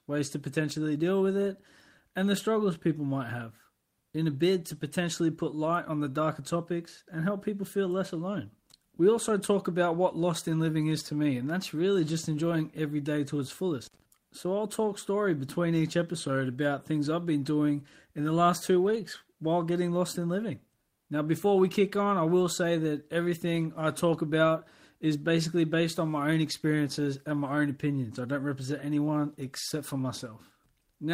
ways to potentially deal with it, and the struggles people might have, in a bid to potentially put light on the darker topics and help people feel less alone. We also talk about what Lost in Living is to me, and that's really just enjoying every day to its fullest so I'll talk story between each episode about things I've been doing in the last two weeks while getting lost in living. Now, before we kick on, I will say that everything I talk about is basically based on my own experiences and my own opinions. I don't represent anyone except for myself. Now,